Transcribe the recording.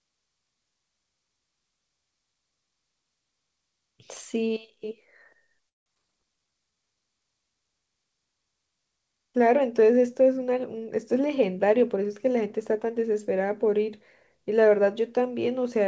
Sí, claro, entonces esto es una, un- esto es legendario, por eso es que la gente está tan desesperada por ir. Y la verdad yo también, o sea,